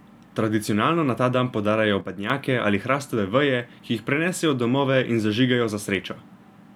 Tradicionalno na ta dan podarjajo badnjake ali hrastove veje, ki jih prinesejo v domove in zažigajo za srečo.